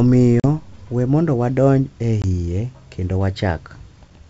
Omiyo, we mondo wadonj e iye kendo wachak!